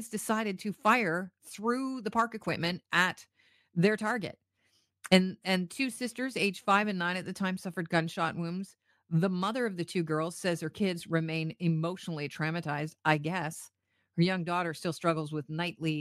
decided to fire through the park equipment at their target. And and two sisters, age five and nine at the time, suffered gunshot wounds. The mother of the two girls says her kids remain emotionally traumatized, I guess. Her young daughter still struggles with nightly